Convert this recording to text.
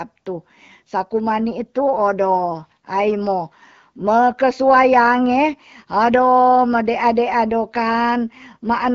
tu sako mani itu odo aimo mekesuayange adoh medea dea ado kan maan